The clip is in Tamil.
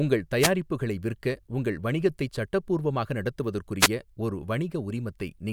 உங்கள் தயாரிப்புகளை விற்க, உங்கள் வணிகத்தைச் சட்டப்பூர்வமாக நடத்துவதற்குரிய ஒரு வணிக உரிமத்தை